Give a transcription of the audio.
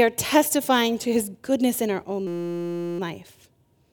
are testifying to his goodness in our own life.